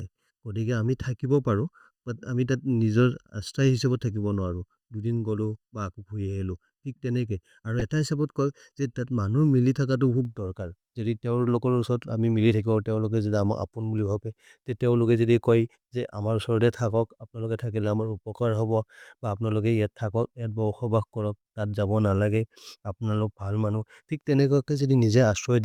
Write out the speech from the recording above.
नै। कोदि ग अमि थकिबो परो, पत् अमि तत् निजेर् अस्तै हिसबो थकिबो नोहरो। दुदिन् गोलो, बकु फुले हेलो। तिक् तेनेके। अरो एतै सेपोत् कर्, जै तत् मनोर् मिलि थकतो भुक् दोर्कर्। जोदि तेओर् लोकलो सोत् अमि मिलि थकिबो, तेओर् लोके जिद अमक् अपुन् मुलि होपे। ते तेओर् लोके जिदि कोइ, जै अमर् सोर्दे थकक्, अप्नलोके थकेल अमर् उपकर् होबो। प अप्नलोके यद् थकक्, यद् बहोबग् कोर, तत् जबो न लगे, अप्नलो भल् मनो। तिक् तेनेके, जोदि निजे असोय्